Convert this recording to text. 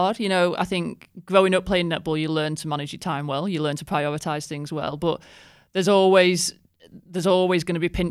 You know I think growing up playing netball, you learn to manage your time well, you learn to prioritise things well, but there's always there's always going to be pinch